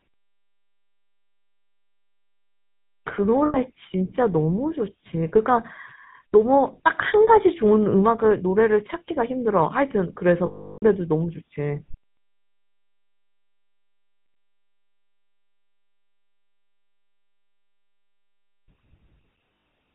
그 노래 진짜 너무 좋지. 그러니까 너무 딱 한 가지 좋은 음악을, 노래를 찾기가 힘들어. 하여튼, 그래서 노래도 너무 좋지.